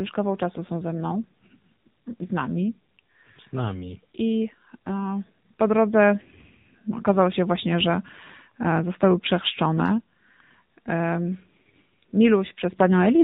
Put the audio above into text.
już kawał czasu są ze mną, z nami. Z nami. I e, po drodze no, okazało się właśnie, że e, zostały przechrzczone. E, Miluś przez panią Elizę,